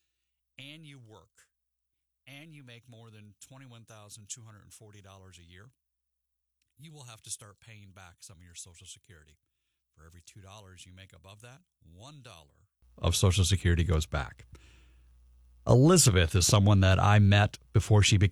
and you work and you make more than $21,240 a year, you will have to start paying back some of your Social Security. For every $2 you make above that, $1 of Social Security goes back. Elizabeth is someone that I met before she